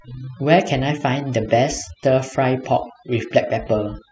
Where Can I Find The Best Stir Fry Pork with Black Pepper